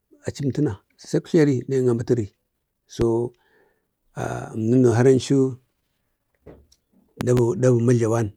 achi əmta na sai uktleri ɗe amatəri. so əmdən duwon har ənchu dabu majlawan